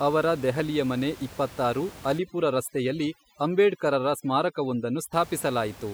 ಅವರ ದೆಹಲಿಯ ಮನೆ ಇಪ್ಪತ್ತಾರು, ಅಲಿಪುರ ರಸ್ತೆಯಲ್ಲಿ ಅಂಬೇಡ್ಕರರ ಸ್ಮಾರಕವೊಂದನ್ನು ಸ್ಥಾಪಿಸಲಾಯಿತು.